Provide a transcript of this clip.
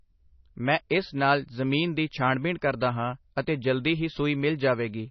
ਮੈਂ ਇਸ ਨਾਲ ਜ਼ਮੀਨ ਦੀ ਛਾਣਬੀਣ ਕਰਦਾ ਹਾਂ ਅਤੇ ਜਲਦੀ ਹੀ ਸੂਈ ਮਿਲ ਜਾਵੇਗੀ।